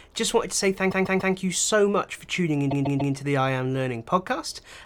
just wanted to say thank you so much for tuning into the iAM Learning podcast.